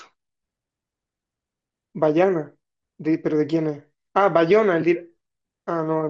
Bayana, De- ¿pero de quién es? Ah, Bayona, el dir- Ah, no,